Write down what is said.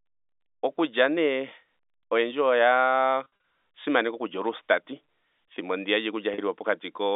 okulya nee oyendji oya simaneka okulya olusitati thimbo ndiya lyiikulya hayi liwa pokati